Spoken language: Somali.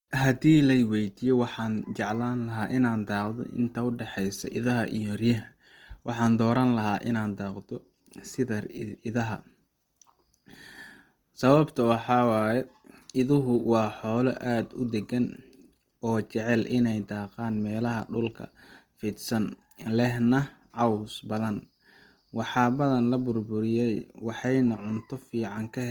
Haddii la i waydiiyo waxa aan jeclaan lahaa inaan daaqo inta u dhexeysa idaha iyo riyaha, waxaan dooran lahaa inaan daaqo sida idaha. Sababtu waxa ay tahay, iduhu waa xoolo aad u deggan oo jecel iney ku daaqaan meelaha dhulka fidsan leh caws badan, wax badan ma burburiyaan, waxayna cunto fiican ka